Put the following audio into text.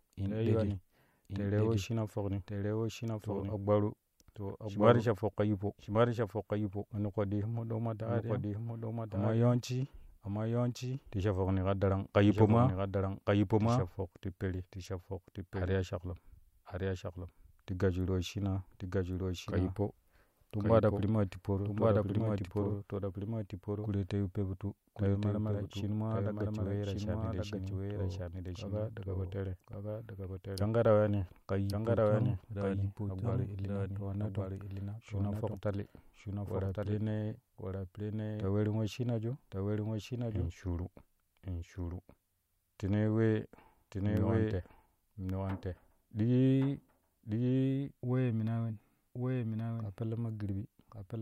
ta iya yiwani in ɗeli terei wesshina fokni to agbaaru shi maa ti sha fok ka yippo manni koɗɗi mondok ma teƙa yaa ti yam amma yawanei te sha fokni ka darang ka yippo ma ti sha fok ti peri a ti ya shaklom ti gasshuru wesshina ka yippo tun maa ta priri maa tipporo to ta peiri ma tipporo kuret ta yiu pepittu ya yiu mere mere shin maa ta shassho wee ta shaani ta shinue to ka ga daga po tere dang ke ta ta weyani ka yippo chan ke la weyani agbaru illina ti wanna tong? Shuna fok tali warga pirennee ta weerim wesshinaju in shiri tene wee munu kan te digii wee minai ka pelle